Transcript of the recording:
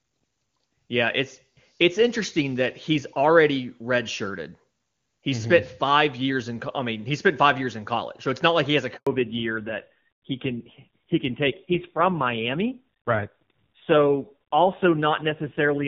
Yeah, it's it's interesting that he's already redshirted. He mm-hmm. spent five years in. I mean, he spent five years in college, so it's not like he has a COVID year that he can he can take. He's from Miami, right? So also not necessarily